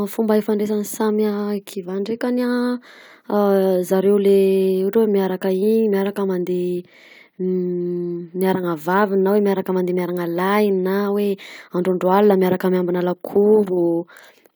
ny fomba ifandraisany samy kiva nndrekany a zareo le ohatry miaraka iny miaraka mandeha miarana vaviny na hoe miaraka mandeha miarana lahiny na hoe androandro alina miaraka miambina lakoro